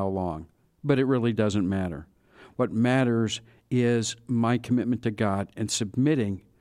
long. But it really doesn't matter. What matters is my commitment to God and submitting